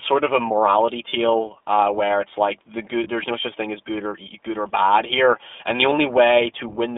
sort of a morality tale uh, where it's like the good. There's no such thing as good or good or bad here, and the only way to win the